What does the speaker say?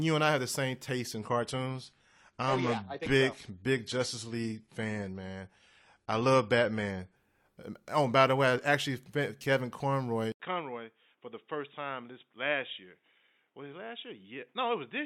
you and I have the same taste in cartoons. Oh, I'm oh, yeah, a big, so. big Justice League fan, man. I love Batman. Um, oh, by the way, I actually met Kevin Conroy, Conroy for the first time this last year. Was it last year? Yeah. No, it was this